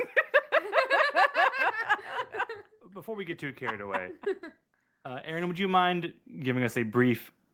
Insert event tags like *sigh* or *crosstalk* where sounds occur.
*laughs* before we get too carried away, *laughs* uh, Aaron, would you mind giving us a brief